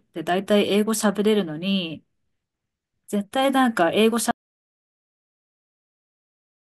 て大体英語喋れるのに、絶対なんか英語喋